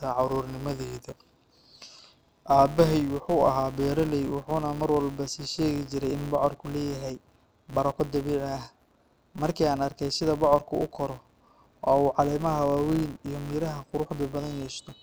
carruurnimadeyda. Aabbahay wuxuu ahaa beeraley, wuxuuna mar walba ii sheegijiray in bocorku leeyahay barako dabiici ah. Markii aan arkay sida bocorku u koro, oo uu caleemaha waaweyn iyo midhaha quruxda badan yeesho,